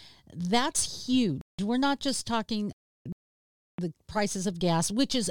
That's huge. We're not just talking the prices of gas, which is